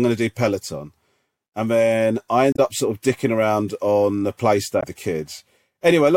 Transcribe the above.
gonna do Peloton, and then I ended up sort of dicking around on the PlayStation the kids. Anyway,